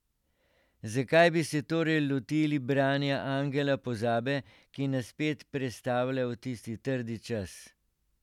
Zakaj bi se torej lotili branja Angela pozabe, ki nas spet prestavlja v tisti trdi čas?